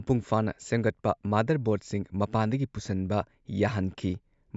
ꯃꯄꯨꯡ ꯐꯥꯅ ꯁꯦꯝꯒꯠꯄ ꯃꯥꯗꯔ ꯕꯣꯔꯗꯁꯤꯡ ꯃꯄꯥꯟꯗꯒꯤ ꯄꯨꯁꯟꯕ ꯌꯥꯍꯟꯈꯤ,